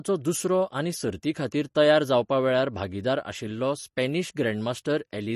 दुसरो आनी सर्तीखातीर तयार जावपा वेळार भागीदार आशिल्लो स्पॅनिश ग्रॅण्डमास्टर